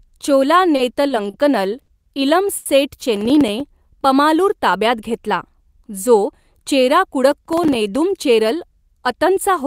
चोला नेतलंकनल इलम सेट चेन्नीने पमालूर ताब्यात घेतला, जो चेरा कुडक्को नेदुम चेरल अतनचा